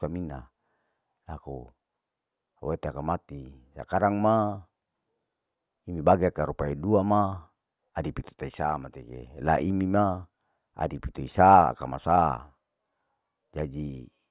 kamina, laku awete aka mati, sakarang ma imi bage ka rupai dua ma adi pito teisa mateke, ilai imi ma adipito misaa aka masaa jadi.